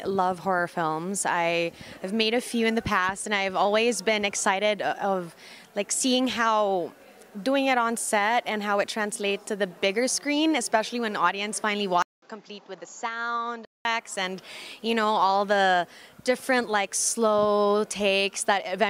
love horror films i have made a few in the past and i've always been excited of like seeing how doing it on set and how it translates to the bigger screen, especially when audience finally watch it complete with the sound effects and, you know, all the different like slow takes that